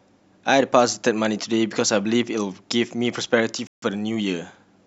I deposited money today because I believe it will give me prosperity for the New Year